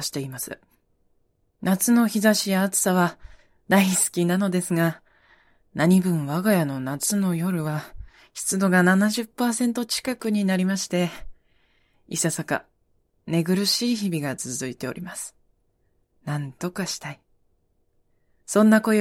しています。夏の日差しや暑さは大好きなのですが、何分我が家の夏の夜は湿度が70%近くになりまして、いささか寝苦しい日々が続いております。なんとかしたい。そんな今